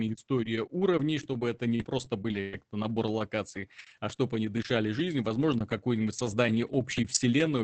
история уровней, чтобы это не просто были как-то набор локаций, а чтобы они дышали жизнью, возможно, какое-нибудь создание общей вселенной,